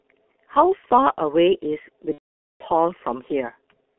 How Far away IS Hall from here